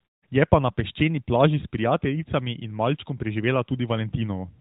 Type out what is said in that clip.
Je pa na peščeni plaži s prijateljicami in malčkom preživela tudi valentinovo.